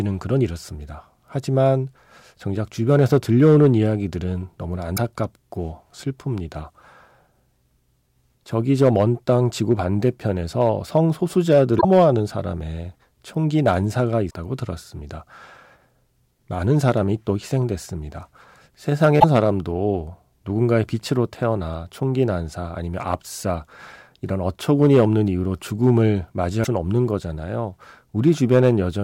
그런 이렇습니다. 하지만 정작 주변에서 들려오는 이야기들은 너무나 안타깝고 슬픕니다. 저기 저 먼 땅 지구 반대편에서 성소수자들을 혐오하는 사람의 총기 난사가 있었다고 들었습니다. 많은 사람이 또 희생됐습니다. 세상에그 사람도 누군가의 빛으로 태어나 총기 난사 아니면 압사 이런 어처구니 없는 이유로 죽음을 맞이할 수는 없는 거잖아요. 우리 주변엔